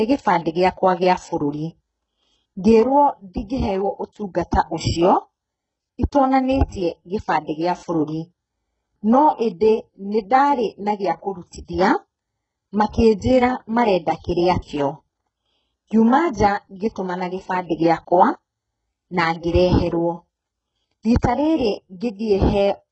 gĩbandĩ gĩakwa gĩa bũrũri. Ngĩrwo ndingĩheo ũtungata ũcio itonanĩtie gĩbandĩ gĩa bũrũri no ĩndĩ nĩndarĩ na gĩakũrutithia makĩnjĩra marenda kĩrĩa kĩo. Ngiuma nja ngĩtũmana kĩbandĩ gĩakwa na ngĩreherwo. Rita rĩrĩ ngĩthiĩ hee